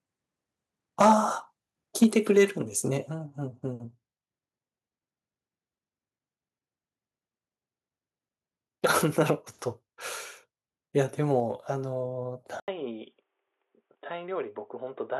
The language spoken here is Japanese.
ああ、聞いてくれるんですね。うんうんうん。あなるほど。いや、でも、あの、タイ、タイ料理僕本当大